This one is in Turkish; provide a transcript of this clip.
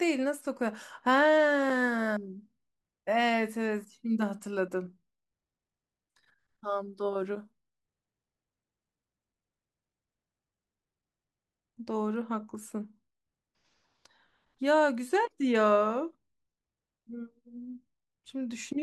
değil. Nasıl okuyor? Ha. Evet evet şimdi hatırladım. Tamam doğru. Doğru haklısın. Ya güzeldi ya. Hmm. Şimdi